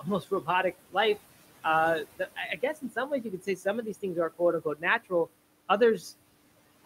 almost robotic life. Uh, that I guess in some ways you could say some of these things are quote unquote natural. Others